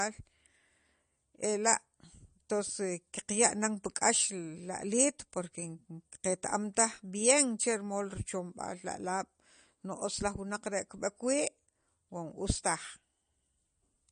ela' tons qaya' nan pi k'ax li aliit porque qet- am taj bien cher mod richomb'aal li alaab' ni otz laj wunaq lon kib'eek wii' wan os taj